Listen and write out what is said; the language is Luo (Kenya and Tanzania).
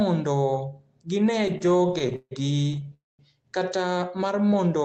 mondo ginee jogegi kata mar mondo